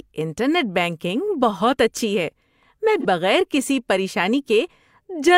Internet banking بہت اچھی ہے۔ میں بغیر کسی پریشانی کے